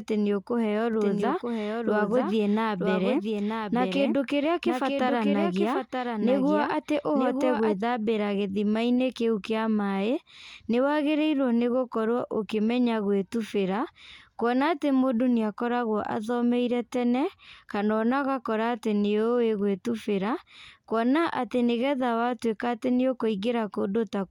nĩ ũkũheo rũtha rwa gũthiĩ nambere, na kĩndũ kĩrĩa kĩbataranagia, nĩguo atĩ ũhote gwĩthambĩra gĩthimainĩ kĩu kĩa maĩ, nĩwagĩrĩirwo nĩgũkorwa ũkĩmenya gwĩtubĩra, kuona atĩ mũndũ nĩakoragwo athomeire tene, kana ũgakora atĩ nĩũĩ gwĩtubĩra, kuona atĩ nĩgetha watuĩka atĩ nĩũkũigĩra kũndũ ta